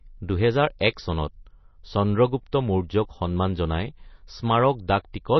২০০১ চনত চন্দ্ৰগুপ্ত মৌৰ্যক সন্মান জনাই স্মাৰক ডাকটিকট